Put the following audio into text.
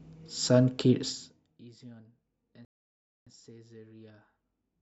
Sunkist Ezion and Saizeriya